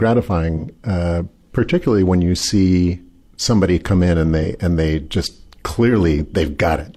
gratifying, uh, particularly when you see somebody come in and they and they just clearly they've got it.